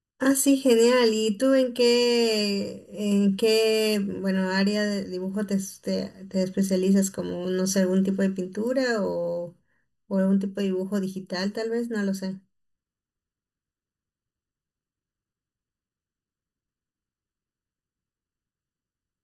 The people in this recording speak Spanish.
Ah, sí, genial. ¿Y tú en qué, en qué, bueno, área de dibujo te, es- te, te especializas? Como, no sé, algún tipo de pintura o, o algún tipo de dibujo digital, tal vez, no lo sé.